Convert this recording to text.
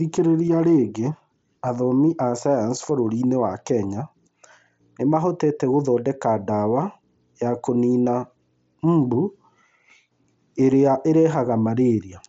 Ndũngĩthikĩrĩria rĩngĩ Athomi a sayansi bũrũri-inĩ wa Kenya nĩ mahotete gũthondeka ndawa ya kũniina mbu ĩrĩa ĩrehaga malaria.